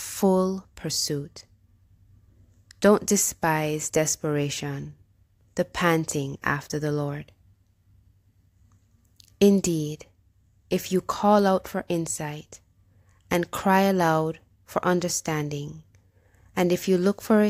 full pursuit. Don't despise desperation, the panting after the Lord. Indeed, if you call out for insight and cry aloud for understanding, and if you look for